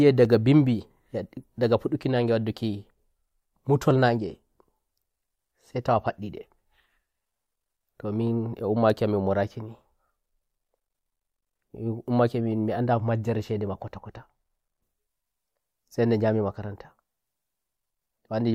yi'e daga mbimbidaga fudduki nage waddukimutol nagesai tawa faddideto min e ummaki am mi ummoraki ni min ummaki am mi anda majjere shede ma kota kotasai nde njami makarantato a andi